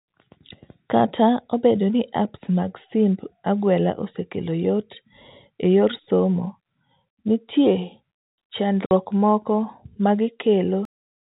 Kata obedo ni apps mag simb agwelaosekelo yot eyor somo, nitie chandruok moko magikelo